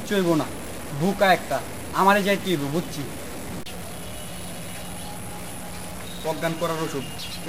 কিচ্ছু হইব না বুকা একটা আমারে যাই হইব বুঝছি অজ্ঞান করার ওষুধ